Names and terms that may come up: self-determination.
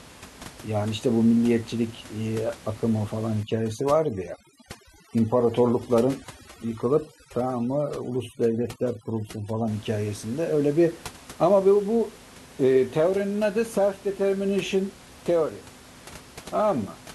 Yani işte bu milliyetçilik e, akımı falan hikayesi vardı ya. imparatorlukların yıkılıp tamam mı ulus devletler kurulsun falan hikayesinde öyle bir ama bu, bu e, teorinin adı self determination teori tamam mı?